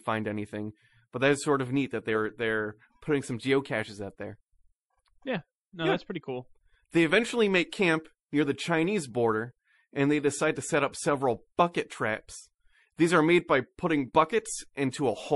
find anything. But that is sort of neat that they're they're putting some geocaches out there. Yeah, no, yeah. that's pretty cool. They eventually make camp near the Chinese border, and they decide to set up several bucket traps. These are made by putting buckets into a hole